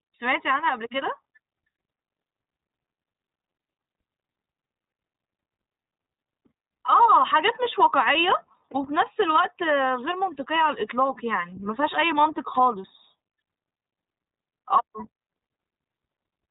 سمعتي عنها قبل كده؟ اه حاجات مش واقعية وفي نفس الوقت آه، غير منطقية على الإطلاق يعني ما فيهاش أي منطق خالص اه